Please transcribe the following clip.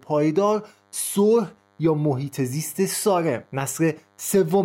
پایدار صلح یا محیط زیست سارم. نصر... سوم